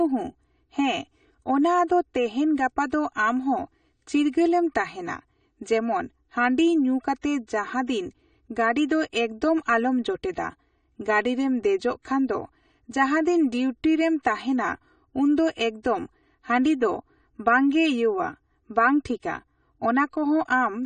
ᱦᱩᱸ, ᱦᱮᱸ ᱚᱱᱟ ᱟᱫᱚ ᱛᱮᱦᱮᱧ ᱜᱟᱯᱟ ᱫᱚ ᱟᱢᱦᱚᱸ, ᱪᱤᱨᱜᱟᱹᱞ ᱮᱢ ᱛᱟᱦᱮᱱᱟ᱾ ᱡᱮᱢᱚᱱ ᱦᱟᱺᱰᱤ ᱧᱩ ᱠᱟᱛᱮ ᱡᱟᱦᱟᱫᱤᱱ ᱜᱟᱹᱰᱤ ᱫᱚ ᱮᱠᱫᱚᱢ ᱟᱞᱚᱢ ᱡᱚᱴᱮᱫᱟ᱾ ᱜᱟᱹᱰᱤᱨᱮᱢ ᱫᱮᱡᱚᱜ ᱠᱷᱟᱱ ᱫᱚ, ᱡᱟᱦᱟᱫᱤᱱ ᱰᱤᱭᱩᱴᱤ ᱨᱮᱢ ᱛᱟᱦᱮᱱᱟ ᱩᱱ ᱫᱚ ᱮᱠᱫᱚᱢ ᱦᱟᱺᱰᱤ ᱫᱚ ᱵᱟᱝᱜᱮ ᱤᱭᱟᱹᱣᱟ᱾ ᱵᱟᱝ ᱴᱷᱤᱠᱟ᱾ ᱚᱱᱟ ᱠᱚᱦᱚᱸ ᱟᱢ